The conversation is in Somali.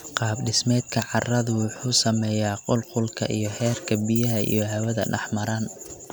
Qaab dhismeedka carradu wuxuu saameeyaa qulqulka iyo heerka biyaha iyo hawadu dhex maraan.